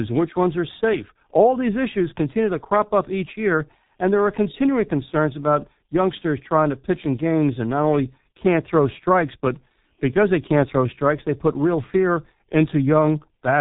and which ones are safe. All these issues continue to crop up each year, and there are continuing concerns about youngsters trying to pitch in games and not only can't throw strikes, but because they can't throw strikes, they put real fear into young